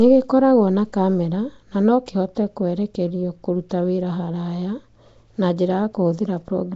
gĩkoragwo na kamera na no kĩhote kũerekerio kũruta wĩra haraya. Na njĩra ya kũhũthĩra progiramu